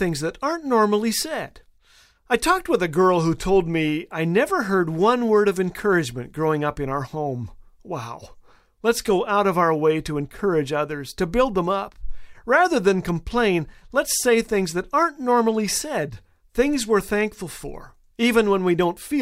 things that aren't normally said. I talked with a girl who told me I never heard one word of encouragement growing up in our home. Wow. Let's go out of our way to encourage others, to build them up. Rather than complain, let's say things that aren't normally said, things we're thankful for, even when we don't feel